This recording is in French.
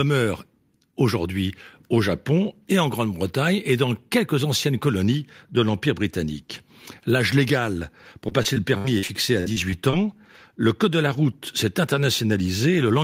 demeure aujourd'hui au Japon et en Grande-Bretagne et dans quelques anciennes colonies de l'Empire britannique. L'âge légal pour passer le permis est fixé à 18 ans, le code de la route s'est internationalisé et le